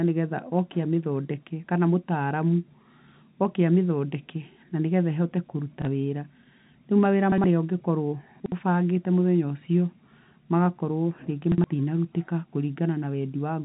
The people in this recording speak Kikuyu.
nĩgetha oke amĩthondeke kana mũtaramu, oke amĩthodeke na nĩgetha ĩhote kũruta wĩra rĩu mawĩra marĩa ũngĩkorwo ũbangĩte mũthenya ũcio, magakorwo rĩngĩ matinarutĩka kũringana na wendi wa